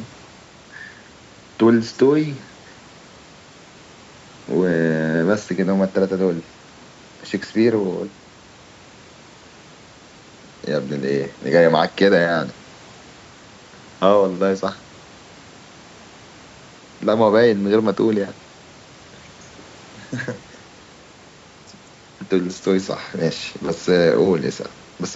تولستوي وبس كده هما التلاتة دول شكسبير و... يا ابن الايه اللي جاية معاك كده يعني اه والله صح لا ما باين من غير ما تقول يعني تولستوي صح ماشي بس آه، قول اسأل بس